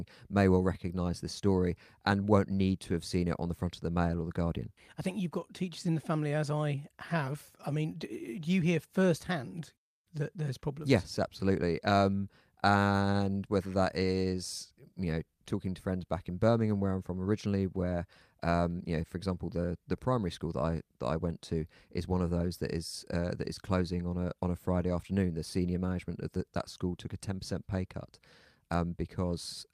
may well recognise this story and won't need to have seen it on the front of the Mail or the Guardian. I think you've got teachers in the family, as I have. I mean, do you hear firsthand that there's problems? Yes, absolutely. Um, and whether that is, you know, talking to friends back in Birmingham, where I'm from originally, where um, you know, for example, the the primary school that I that I went to is one of those that is uh, that is closing on a on a Friday afternoon. The senior management of the, that school took a ten percent pay cut um, because